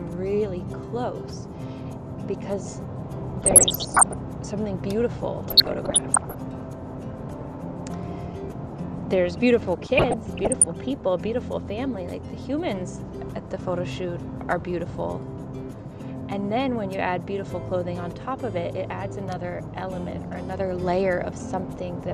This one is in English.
really close because there's something beautiful to photograph there's beautiful kids, beautiful people, beautiful family. Like the humans at the photo shoot are beautiful. And then when you add beautiful clothing on top of it, it adds another element or another layer of something that